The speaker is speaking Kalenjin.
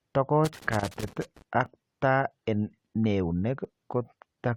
Tokoch katit ak taa en neunek kota